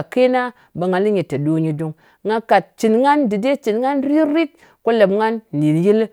ke na ɓe nga lɨ nyɨ te ɗo nyɨ dung. Nga kat cɨn ngan. Dɨde cɨn ngan rit-rit. Ko lèp ngan nɗin yɨlɨ,